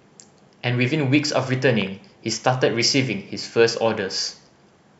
and within weeks of returning he started receiving his first orders